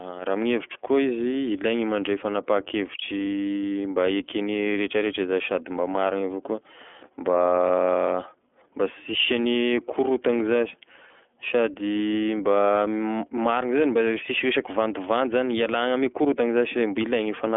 Raha amign'evitriko koa izy da ilaigny mandray fagnapahan-kevitry mba ekene rehetra rehetra zany sady mba marigny avao koa mba sy hisiagn'ny korontany zash sady mba m- marigny amzay zany sisy resaky vandivandy zany ialagna ame korontany zash zay mba ilaigny e